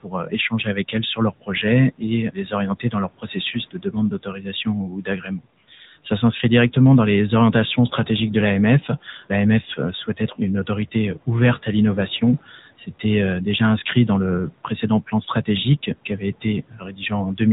pour euh, échanger avec elles sur leurs projets et les orienter dans leur processus de demande d'autorisation ou d'agrément. Ça s'inscrit directement dans les orientations stratégiques de l'AMF. L'AMF euh, souhaite être une autorité ouverte à l'innovation c'était euh, déjà inscrit dans le précédent plan stratégique qui avait été euh, rédigé en